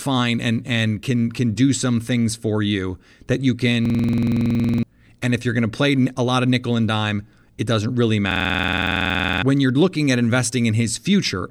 fine and, and can, can do some things for you that you can And if you're going to play a lot of nickel and dime, it doesn't really matter. when you're looking at investing in his future